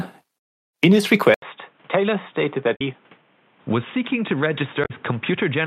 In his request, Thaler stated that he, was seeking to register this computer